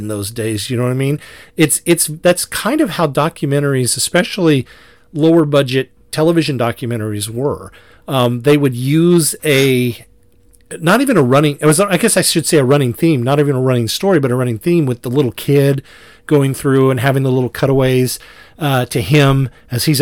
in those days you know what i mean it's it's that's kind of how documentaries especially lower budget television documentaries were um, they would use a not even a running it was i guess i should say a running theme not even a running story but a running theme with the little kid going through and having the little cutaways uh, to him as he's